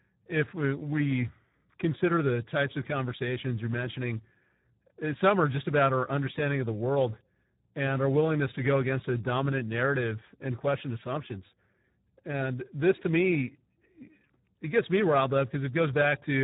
if we consider the types of conversations you're mentioning, uh, some are just about our understanding of the world and our willingness to go against a dominant narrative and question assumptions. And this, to me, it gets me riled up because it goes back to